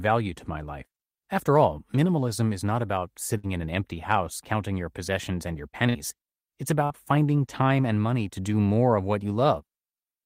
value to my life. After all, minimalism is not about sitting in an empty house counting your possessions and your pennies. It's about finding time and money to do more of what you love.